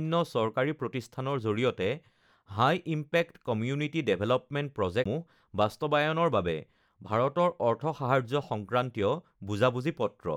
চৰকাৰী প্ৰতিষ্ঠানৰ জৰিয়তে হাই ইম্প্যেক্ট কমিউনিটি ডেভলপমেন্ট প্ৰজেক্টসমূহ বাস্তৱায়নৰ বাবে ভাৰতৰ অৰ্থসাহায্য সংক্ৰান্তীয় বুজাবুজি পত্ৰ